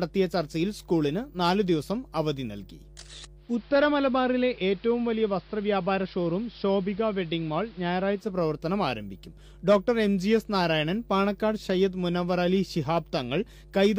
നടത്തിയ ചർച്ചയിൽ സ്കൂളിന് നാലു ദിവസം അവധി നൽകി ഉത്തര മലബാറിലെ ഏറ്റവും വലിയ വസ്ത്രവ്യാപാര ഷോറൂം ശോഭിക വെഡിംഗ് മാൾ ഞായറാഴ്ച പ്രവർത്തനം ആരംഭിക്കും doctor M G S Narayanan Panakkad Sayyid Munavar Ali Shihab തങ്ങൾ